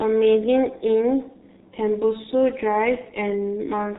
Amazing Inn Tembusu Drive and